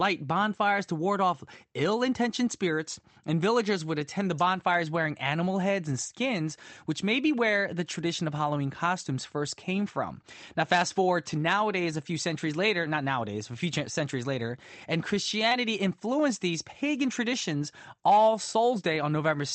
light bonfires to ward off ill-intentioned spirits, and villagers would attend the bonfires wearing animal heads and skins, which may be where the tradition of Halloween costumes first came from. Now fast forward to nowadays a few centuries later, not nowadays, a few centuries later, and Christianity influenced these pagan traditions all souls on November